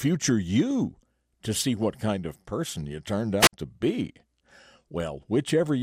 future you to see what kind of person you turned out to be. Well, whichever